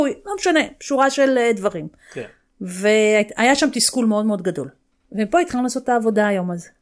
לא משנה, שורה של אה, דברים. כן. והיה שם תסכול מאוד מאוד גדול. ופה התחלנו לעשות את העבודה היום הזה.